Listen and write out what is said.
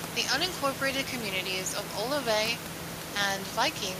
The unincorporated communities of Olivet and Viking